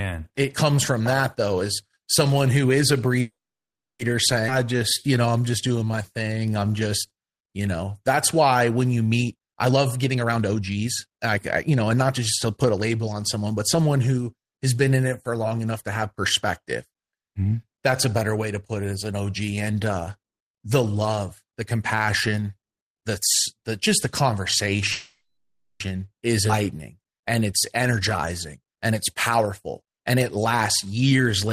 Man, it comes from that though, is someone who is a breeder saying, I just, you know, I'm just doing my thing. I'm just, you know, that's why when you meet, I love getting around OGs, like, you know, and not just to put a label on someone, but someone who has been in it for long enough to have perspective. Mm-hmm. That's a better way to put it as an OG. And, uh, the love, the compassion, that's the just the conversation is enlightening and it's energizing and it's powerful and it lasts years